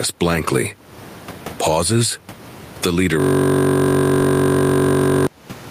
us blankly. Pauses? The leader